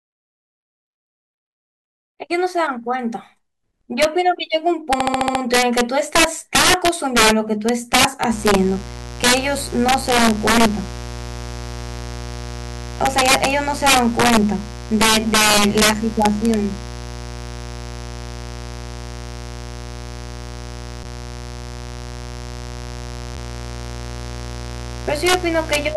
ellos no se dan cuenta. Yo opino que llega un punto en el que tú estás tan acostumbrado a lo que tú estás haciendo que ellos no se dan cuenta. O sea, ya- ellos no se dan cuenta de, de la situación. Por eso yo opino que yo,